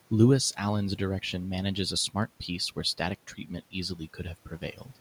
Lewis Allen's direction manages a smart piece where static treatment easily could have prevailed.